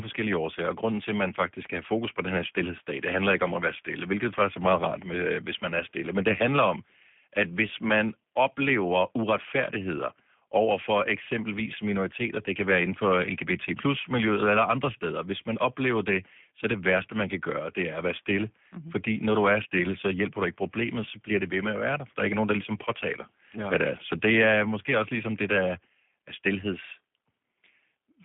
forskellige årsager, og grunden til, at man faktisk skal have fokus på den her stillhedsdag, det handler ikke om at være stille, hvilket faktisk er meget rart, med, øh, hvis man er stille, men det handler om, at hvis man oplever uretfærdigheder over for eksempelvis minoriteter, det kan være inden for LGBT miljøet eller andre steder, hvis man oplever det, så det værste, man kan gøre, det er at være stille. Mm-hmm. Fordi når du er stille, så hjælper du ikke problemet, så bliver det ved med at være der, for der er ikke nogen, der ligesom påtaler. Ja. Hvad det er. Så det er måske også ligesom det der er stillhedstemaet